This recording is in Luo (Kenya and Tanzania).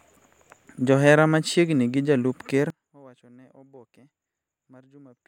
Johera machiegni gi jalup Ker owacho ne oboke mar jumapil